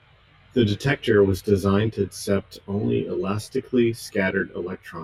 The detector was designed to accept only elastically scattered electrons.